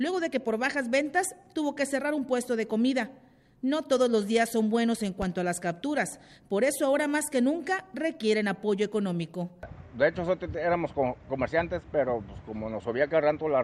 luego de que por bajas ventas tuvo que cerrar un puesto de comida. No todos los días son buenos en cuanto a las capturas, por eso ahora más que nunca requieren apoyo económico de hecho nosotros éramos comerciantes, pero pues, como nos había cargando las